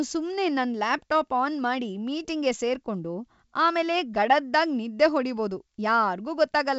ಸುಮ್ನೇ ನನ್ laptop on ಮಾಡಿ ಮೀಟಿಂಗ್‌ಗೆ ಸೇರ್ಕೊಂಡು ಆಮೇಲೆ ಗಡದ್ದಾಗಿ ನಿದ್ದೆ ಹೊಡೀಬೋದು.. ಯಾರ್ಗೂ ಗೊತ್ತಾಗಲ್ಲ.